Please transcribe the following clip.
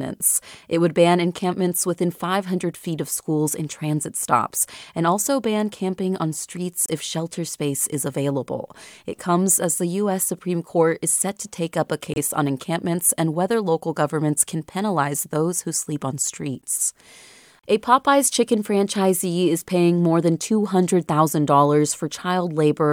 ordinance. It would ban encampments within 500 feet of schools and transit stops, and also ban camping on streets if shelter space is available. It comes as the U.S. Supreme Court is set to take up a case on encampment encampments and whether local governments can penalize those who sleep on streets. A Popeyes chicken franchisee is paying more than $200,000 for child labor